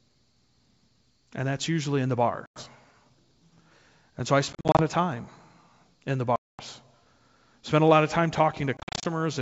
and that's usually in the bars. And so I spent a lot of time in the bars. Spent a lot of time talking to customers. I